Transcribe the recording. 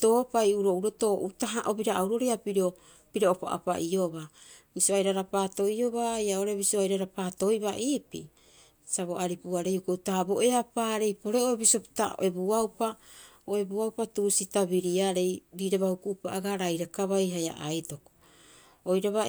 boitoopai uro'urotoo utaha'a o bira'auroria pirio piro o opaopa'iobaa. Bisio aira rapaa'iobaa haia oo'ore bisio aira rapaatoiba iipii, sa bo aripuarei hioko'i utaha bo eapaarei pore'oe bisio pita o ebuaupa, o ebuaupa tuusi tabiriare riiraba huku'upa agaa rairaka bai haia aitoko. Oiraba